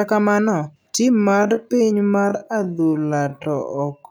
kamano ,tim mar piny mar adhula to ok